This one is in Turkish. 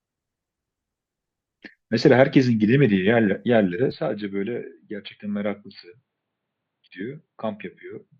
mesela herkesin gidemediği yerle- yerlere sadece böyle gerçekten meraklısı gidiyor, kamp yapıyor,